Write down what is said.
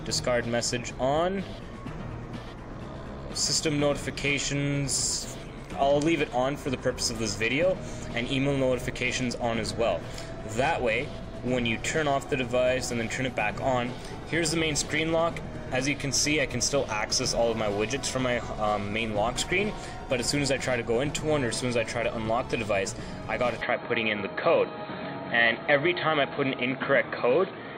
discard message on, system notifications. I'll leave it on for the purpose of this video, and email notifications on as well. That way, when you turn off the device and then turn it back on, here's the main screen lock as you can see, I can still access all of my widgets from my um, main lock screen, but as soon as I try to go into one or as soon as I try to unlock the device, I gotta try putting in the code. And every time I put an incorrect code,